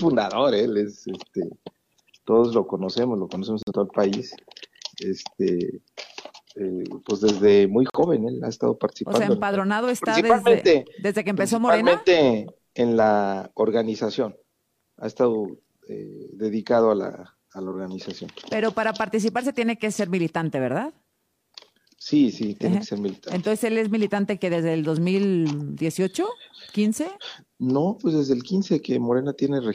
fundador, él es, este, todos lo conocemos, lo conocemos todo el país. Este, eh, pues desde muy joven él ha estado participando. O sea, empadronado está desde, que empezó Morena. en la organización, ha estado eh, dedicado a la, organización. Pero para participar se tiene que ser militante, ¿verdad? Sí, sí, tiene que ser militante. Entonces, ¿él es militante que desde el 2018, 15? No, pues desde el 15 que Morena tiene